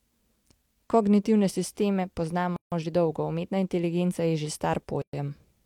Kognitivne sisteme poznamo že dolgo, umetna inteligenca je že star pojem.